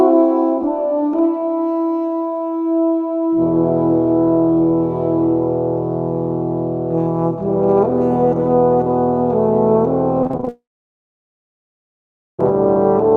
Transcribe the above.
Música